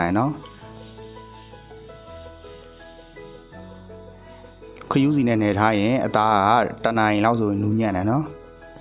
င်เนาะခယူးစီနဲ့နေထားရင်အသားကတနင်္လာလောက်ဆိုနူးညံ့တယ်เนาะ